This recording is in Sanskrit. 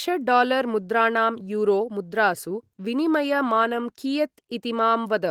डालर् मुद्राणां यूरो मुद्रासु विनिमय मानं कियत् इति मां वद